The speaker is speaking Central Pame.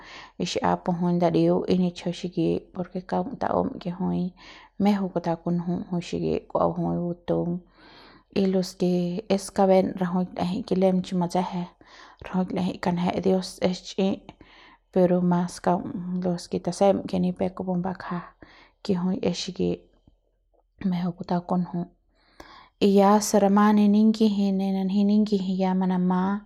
y xap pu jui ndadiu y nitchjau xiki por ke kaung ta'um ke jui mejeu kutau kunju jui xiki kua jui batung y los ke es kaben rajuik ke lem chu matse'je rajuik l'ejei kanje dios es chi'i pero mas kaung los tasem ke ni pep kupu bakja ke jui es xiki mejeu kutau kunju y ya se rama ne ningiji de nanju ningiji ya manama